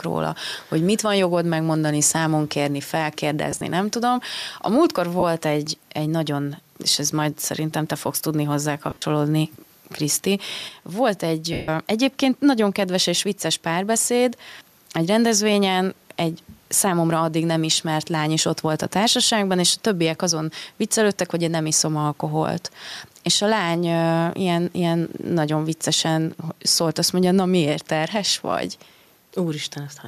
róla, hogy mit van jogod megmondani, számon kérni, felkérdezni, nem tudom. A múltkor volt egy, egy nagyon, és ez majd szerintem te fogsz tudni hozzá kapcsolódni, Kriszti, volt egy egyébként nagyon kedves és vicces párbeszéd egy rendezvényen, egy számomra addig nem ismert lány is ott volt a társaságban, és a többiek azon viccelődtek, hogy én nem iszom alkoholt. És a lány uh, ilyen, ilyen nagyon viccesen szólt, azt mondja, na miért terhes vagy? Úristen, ezt